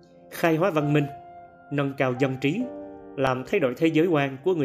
Khai hóa văn minh, nâng cao dân trí làm thay đổi thế giới quan của người